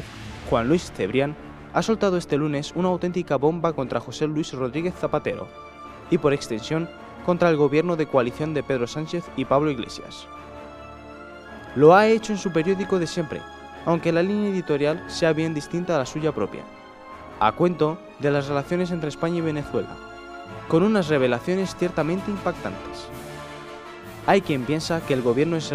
Juan Luis Cebrián, ha soltado este lunes una auténtica bomba contra José Luis Rodríguez Zapatero, y por extensión contra el gobierno de coalición de Pedro Sánchez y Pablo Iglesias. Lo ha hecho en su periódico de siempre, aunque la línea editorial sea bien distinta a la suya propia, a cuento de las relaciones entre España y Venezuela, con unas revelaciones ciertamente impactantes. Hay quien piensa que el gobierno es